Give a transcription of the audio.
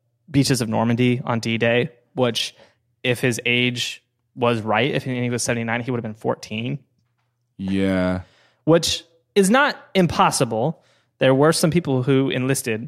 beaches of Normandy on D-Day, which if his age was right, if he was 79, he would have been 14. Yeah. Which is not impossible. There were some people who enlisted